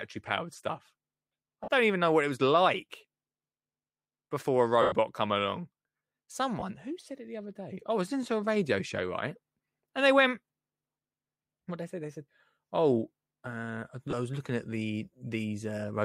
powered stuff. I don't even know what it was like before a robot come along. Someone who said it the other day. Oh, I was into a radio show, right? And they went, what they said? They said, oh, uh, I was looking at the these uh,